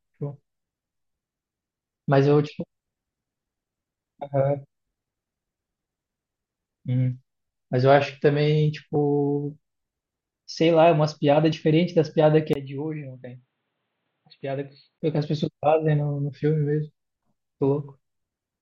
Tipo, Mas eu, tipo, ah, hum. mas eu acho que também, tipo, sei lá, é umas piadas diferentes das piadas que é de hoje, não tem? As piadas que, os- que as pessoas fazem no, no filme mesmo. Tô louco.